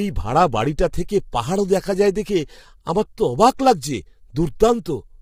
ভাড়া বাড়িটা থেকে পাহাড়ও দেখা যায় দেখে তো আমার অবাক লাগছে। দুর্দান্ত!